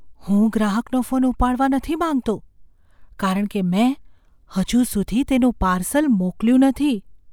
હું ગ્રાહકનો ફોન ઉપાડવા નથી માંગતો, કારણ કે મેં હજુ સુધી તેનું પાર્સલ મોકલ્યું નથી.